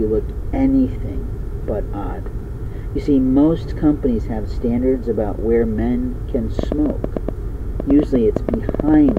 you look anything but odd. You see, most companies have standards about where men can smoke. Usually it's behind